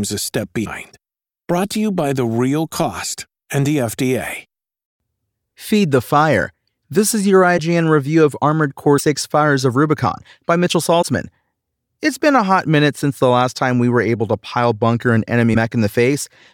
a step behind. Brought to you by The Real Cost and the FDA. Feed the Fire. This is your IGN review of Armored Core 6 Fires of Rubicon by Mitchell Saltzman. It's been a hot minute since the last time we were able to pile bunker an enemy mech in the face,